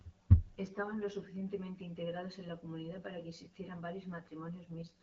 Estaban lo suficientemente integrados en la comunidad para que existieran varios matrimonios mixtos.